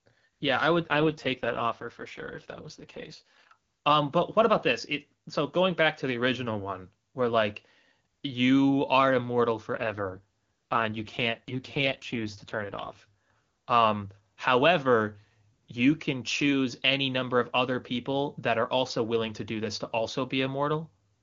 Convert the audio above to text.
yeah, I would I would take that offer for sure if that was the case. Um, but what about this? It so going back to the original one where like you are immortal forever uh, and you can't you can't choose to turn it off. Um, however, you can choose any number of other people that are also willing to do this to also be immortal